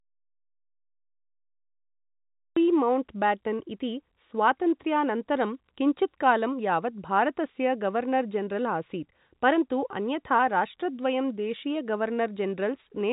Louis Mountbatten इति, स्वातन्त्र्यानन्तरं किञ्चित्कालं यावत् भारतस्य गवर्नर् जनरल् आसीत्, परन्तु अन्यथा राष्ट्रद्वयं देशीय गवर्नर् जनरल्स्